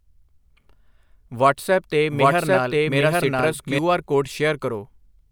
WhatsApp 'ਤੇ ਮੇਹਰ ਨਾਲ ਮੇਰਾ Citrus Q R code share ਕਰੋ I